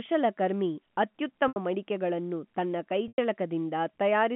ಕುಶಲಕರ್ಮಿ ಅತ್ಯುತ್ತಮ ಮಡಿಕೆಗಳನ್ನು ತನ್ನ ಕೈಚಳಕದಿಂದ